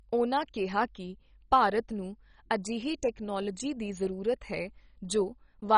ਉਨ੍ਹਾਂ ਕਿਹਾ ਕਿ ਭਾਰਤ ਨੂੰ ਅਜਿਹੀ ਟੈਕਨੋਲੋਜੀ ਦੀ ਜ਼ਰੂਰਤ ਹੈ, ਜੋ